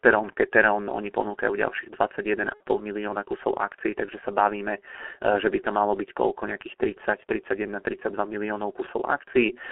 Cateron, Cateron, oni ponúkajú ďalších 21,5 milióna kusov akcií, takže sa bavíme, že by to malo byť koľko, nejakých 30, 31, 32 miliónov kusov akcií.